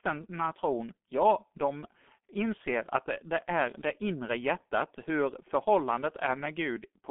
kristna tron, ja, de inser att det är det inre hjärtat, hur förhållandet är med Gud på